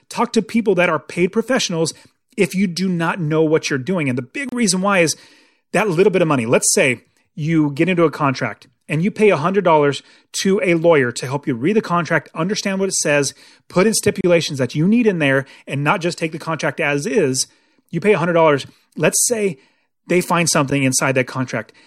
talk to people that are paid professionals if you do not know what you're doing. And the big reason why is that little bit of money. Let's say you get into a contract and you pay $100 to a lawyer to help you read the contract, understand what it says, put in stipulations that you need in there, and not just take the contract as is. You pay $100. Let's say they find something inside that contract.